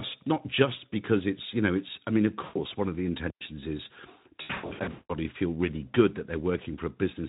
just not just because it's you know it's I mean of course one of the intentions is to help everybody feel really good that they're working for a business